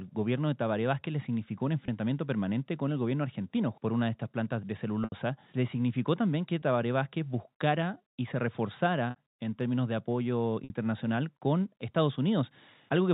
gobierno de Tabaré Vázquez le significó un enfrentamiento permanente con el gobierno argentino por una de estas plantas de celulosa. Le significó también que Tabaré Vázquez buscara y se reforzara en términos de apoyo internacional con Estados Unidos. Algo que